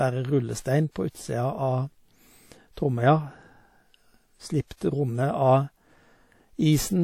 svære rullestein på utsia av Tromøya, slipt runde av isen